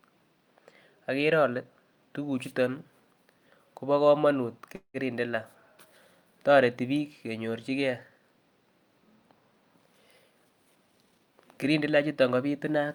okere ole tukuk chuton Kobo komonut kirindila toreti bik kenyorchigee. Kirindila chuton kopitunat